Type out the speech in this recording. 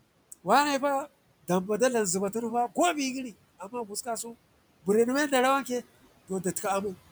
wane pa dam buna da dlam ziba tempa gobe gəri amman kusku kasau berrid men da rawanke to da tikka ammau